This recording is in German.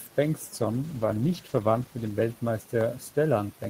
Bengtsson war nicht verwandt mit dem Weltmeister Stellan